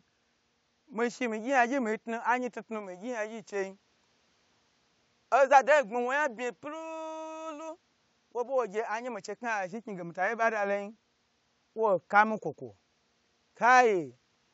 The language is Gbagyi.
mishi migyi yan gyi mi hau ayin tnu tnu mi gyi yan gyi n chep ozado gbmi wo yan bmi pyi luvu lu wo be wo ye ayin mi chei kna ya zhni n kni gu mita ye bada lo yin wo ka mi kwo kwo kayi